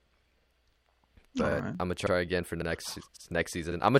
but right. I'm gonna try again for next next season. I'm gonna